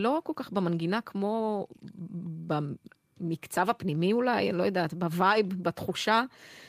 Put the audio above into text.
לא כל כך במנגינה כמו במקצב הפנימי אולי, אני לא יודעת, בווייב, בתחושה.